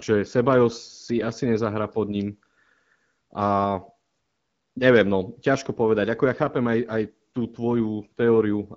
že Sebajos si asi nezahra pod ním a neviem, no, ťažko povedať. Ako ja chápem aj, aj tú tvoju teóriu